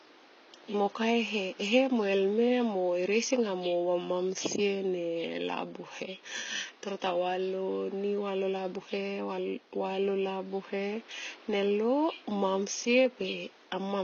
mo ka e he, e lme mo eriese anga vamamise e labuhe. Toro valo ni, toro valo labuhe me lo mamsie per amma